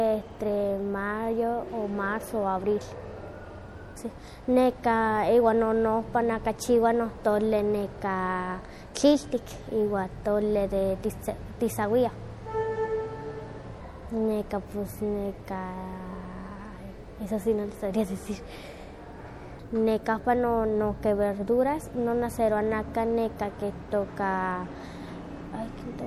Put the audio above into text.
keh tre mayo o marzo o abril, sí. Nekah iwa no ohpa na kachiwah noh tole neka tliltik iwa tole de tizawiah, neka pus neka eso sí no lo se decir. Neka ohpa ne verduras no nacerowa neka neka